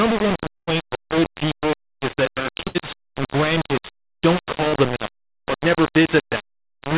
number one complaint of old people is that their kids and grandkids don't call them enough or never visit them. And